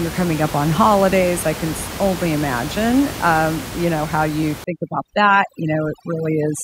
you're coming up on holidays. I can only imagine, um, you know, how you think about that. You know, it really is